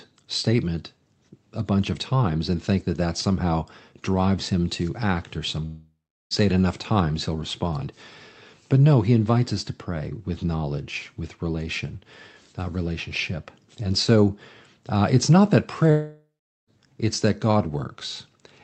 statement a bunch of times and think that that somehow drives him to act or some say it enough times, he'll respond. But no, he invites us to pray with knowledge, with relation, uh, relationship. And so uh, it's not that prayer it's that God works.